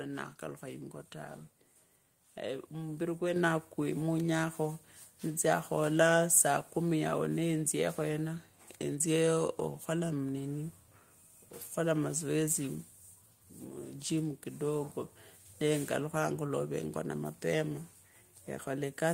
mmbiri wenaokwimunyakho ni tsyakhola saa kumi yao nee enzyekho yona nzye okhukhola enini, okhukhola mazoezi mu gym kidogo nee ngalukhe angolove. Ngone mapema ekhola kasi